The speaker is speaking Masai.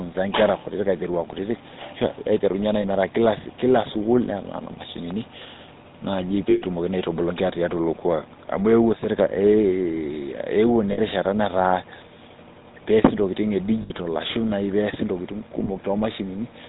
aifunza nkera aiteru aa kutiti ashu aiteru meetaa kore kila sukuul neeta mashini naaji peetumokini aitubulu inkera tiatua Ilo kuaak amu eeuo naa erishata peesi intokitin ee digital ashuaa pees ntokitin kumok too mashinini